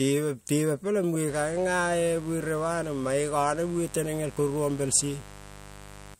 teve teve peleng muge kae- gengae vere vaneng mange gane muge teneng el koruambel-se,